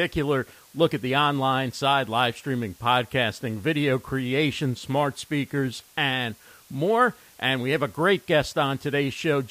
particular, look at the online side, live streaming, podcasting, video creation, smart speakers, and more. And we have a great guest on today's show,